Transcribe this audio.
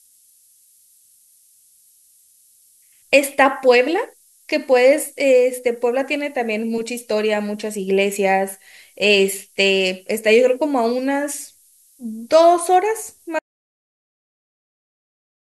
Está Puebla, que puedes, este, Puebla tiene también mucha historia, muchas iglesias, este, está yo creo como a unas dos horas más